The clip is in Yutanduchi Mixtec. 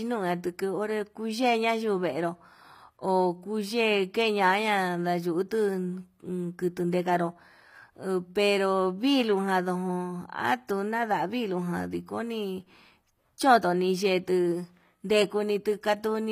onré kuyeña yuvenró okuyee keñaña yutu unku ndakaro, uu pero viluu jan ndo'o atunada vilujan nikoni choto niyetu, ndekunitu atuni